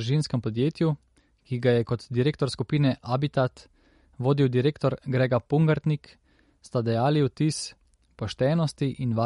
družinskem podjetju, ki ga je kot direktor skupine Abitat vodil direktor Grega Pungartnik, sta dajali vtis poštenosti in